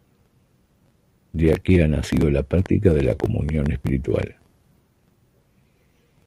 De aquí ha nacido la práctica de la comunión espiritual".